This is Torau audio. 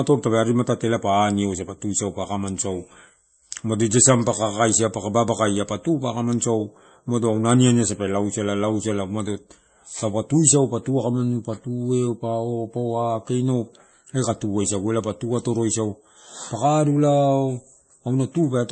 atoro tape matate ela pa anieuasa pa tuisau pa akamanuisau umado ida siamela paka kakaisia pakaba bakaya patu pa mamansau nauna aniani asa pe laoisala, laoisada, taupe tuisau patu aka manu, patu aueu paua ke ina eh kae tu-usagu, ela pa tu atoroisau paka aru lao, auna tu, pe